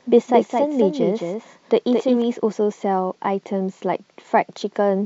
besides sandwiches the eateries also sell items like Fried Chicken